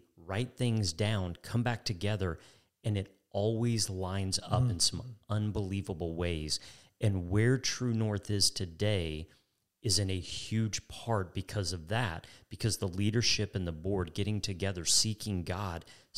write things down, come back together, and it always lines up mm. in some unbelievable ways. And where True North is today is in a huge part because of that, because the leadership and the board getting together, seeking God,